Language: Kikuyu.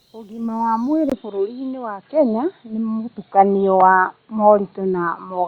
Ũgima wa mwĩrĩ bũrũri-inĩ wa Kenya nĩ mũtukanio wa moritũ na